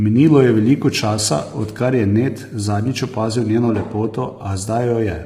Minilo je veliko časa, odkar je Ned zadnjič opazil njeno lepoto, a zdaj jo je.